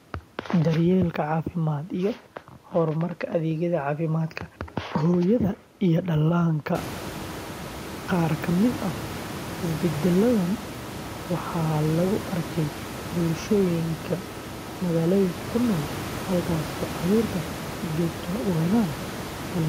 daryeelka caafimaad, iyo horumarka adeegyada caafimaadka hooyada iyo dhallaanka. Qaar ka mid ah isbeddelladan waxaa lagu arkay bulshooyinka magaalooyinka ku nool, halkaas oo carruurtu si joogto ah u helaan